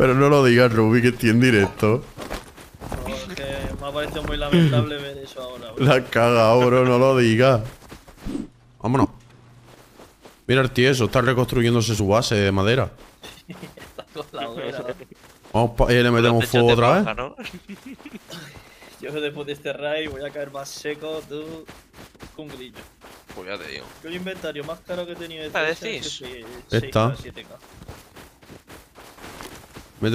Pero no lo digas, Ruby, que estoy en directo. No, es que me ha parecido muy lamentable ver eso ahora, bro. La caga, bro, no lo digas. Vámonos. Mira el tío eso, está reconstruyéndose su base de madera. está con la hoguera, bro. Vamos y eh, le metemos fuego otra vez. Yo después de este raid voy a caer más seco, tú. con grillo. Pues, digo. Yo el inventario más caro que he tenido de ah, este decís? Es Esta.